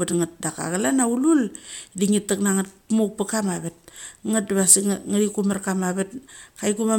nget. Daklan chia ulul de nge tethna nget mouk pe veth chama vath nget ngri chumar chama vath. Chai chu